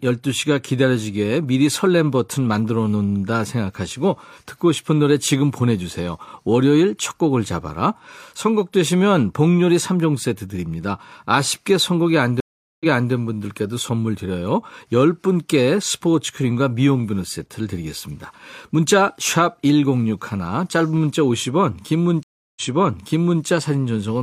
12시가 기다려지게 미리 설렘 버튼 만들어 놓는다 생각하시고 듣고 싶은 노래 지금 보내주세요. 월요일 첫 곡을 잡아라. 선곡되시면 복요리 3종 세트 드립니다. 아쉽게 선곡이 안 된 분들께도 선물 드려요. 10분께 스포츠 크림과 미용 비누 세트를 드리겠습니다. 문자 1061, 짧은 문자 50원, 긴 문자 사진 전송은